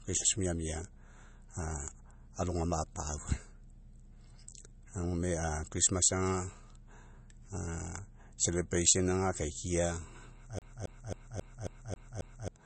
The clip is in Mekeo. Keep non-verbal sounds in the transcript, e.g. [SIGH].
[UNINTELLIGIBLE] miamia [HESITATION] alogama apa'aua. Gome [UNINTELLIGIBLE] aga [HESITATION] [UNINTELLIGIBLE] ga akaikia,